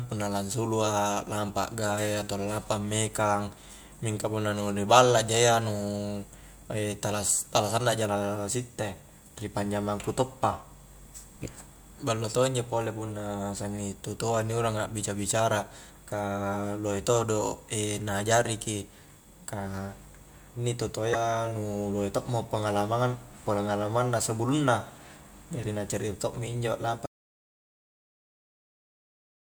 punna langsulu a lampa akgae atau lampa ammekang mingka punna nu ni balla ja iya nu tala-tala sanna ja sitte, ri panjamang ku toppa ballo to injo pole punna sangi tu toa ni urang akbica-bicara ka lohe todo' na ajari ki ka inni tu toayya nu lohe to'mo pengalamang pengalamang na sebelung na jari na carita to' mi injo lampa